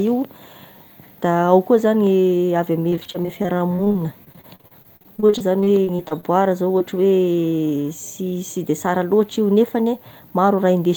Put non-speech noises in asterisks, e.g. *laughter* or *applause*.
io, da ao koa zagny avy amin'ny hevitra ame fiaraha-monigna, ohatry zagny hoe ny taboara zao ohatry hoe *hesitation* sy- sy de sara loatry io nefany e maro e raha hindesign'io